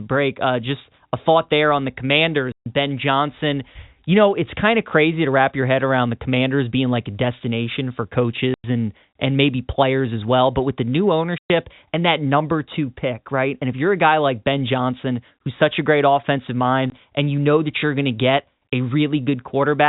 break, uh, just a thought there on the Commanders and Ben Johnson. You know, it's kind of crazy to wrap your head around the Commanders being like a destination for coaches and and maybe players as well, but with the new ownership and that number 2 pick, right? And if you're a guy like Ben Johnson who's such a great offensive mind and you know that you're going to get a really good quarterback